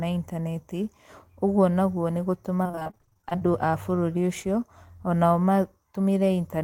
intaneti, ũguo naguo nĩ gũtũmaga andũ a bũrũri ũcio onao matũmĩre